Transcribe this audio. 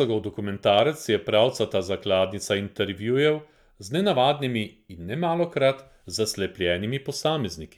dokumentarec je pravcata zakladnica intervjujev z nenavadnimi in nemalokrat zaslepljenimi posamezniki.